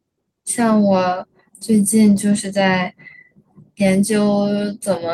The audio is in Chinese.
像我最近就是在研究怎